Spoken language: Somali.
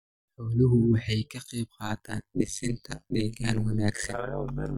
Xooluhu waxay ka qaybqaataan dhisidda deegaan wanaagsan.